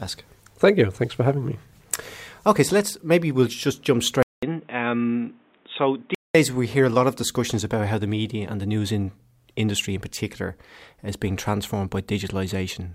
Ask. Thank you. Thanks for having me. Okay, so let's maybe we'll just jump straight in. Um, so these days we hear a lot of discussions about how the media and the news in industry in particular is being transformed by digitalization